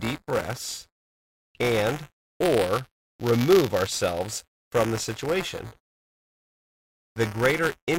deep breaths and or remove ourselves from the situation. The greater